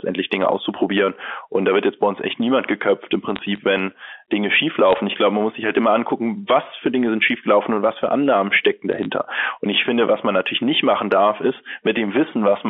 letztendlich Dinge auszuprobieren. Und da wird jetzt bei uns echt niemand geköpft im Prinzip, wenn, Dinge schieflaufen. Ich glaube, man muss sich halt immer angucken, was für Dinge sind schiefgelaufen und was für Annahmen stecken dahinter. Und ich finde, was man natürlich nicht machen darf, ist, mit dem Wissen, was